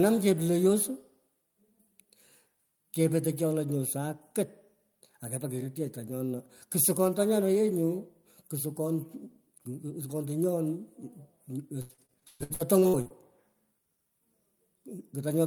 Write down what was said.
kanam cheeloyos, kepete kyolo nyu sakit akepa ye kerit tanyona. Kusukon tanyona yee nyu, kusokon kusukun tinyon, soko cho tengooch. Kutu